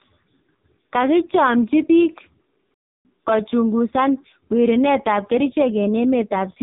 Kakichamchi biik kochungusan wirunet ab kerichek en emet ab